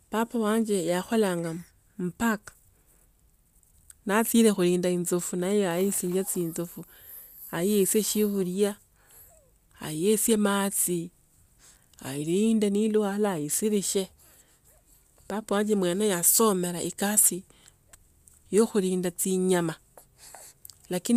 Papa wanje yakholanga mu park natsire khuyinda inzofu niye yayisinja tsinzofu ayisia shokhulya, oyisio matsi airinde nilwala aisirishe, papa wanje mwene yasomara ekasi yokhulinda tsinyama lakini